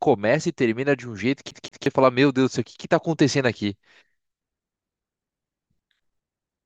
começa e termina de um jeito que fala, meu Deus do céu, o que que tá acontecendo aqui?